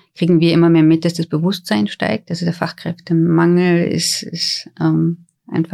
kriegen wir immer mehr mit, dass das Bewusstsein steigt. Also der Fachkräftemangel ist, ist ähm, einfach